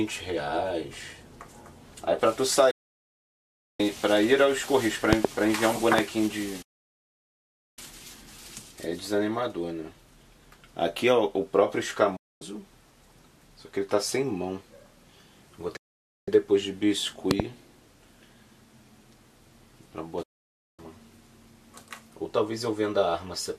20 reais. Aí pra tu sair pra ir aos correios, pra, pra enviar um bonequinho de 20 é desanimador, né? Aqui ó, o próprio escamoso, só que ele tá sem mão. Vou ter depois de biscuit Pra botar arma. Ou talvez eu venda a arma